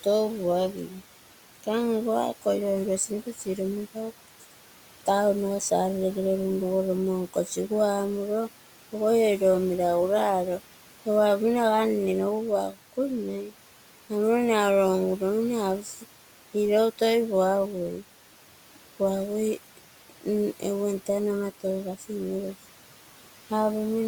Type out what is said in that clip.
tou puagi kamo akoi loi uroo sinto siromugu eguu taun nuga saturday gerenen rugoromo nkosigu amuroo ogoi oi loo meraguralo, egu apomino aga oi nne nogu puagokuinai, apomino nne mau loo nguromino apokui ilou tou puagai, egu entano nno togokasi ngurosi apomino